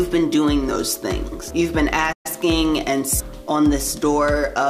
been doing those things. You've been asking and on this door